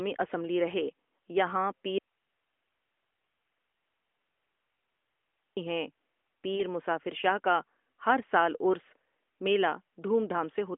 assembly رہے یہاں پیر بھی ہیں پیرمسافر شاہ کا ہر سال عرس میلہ دھوم دھام سے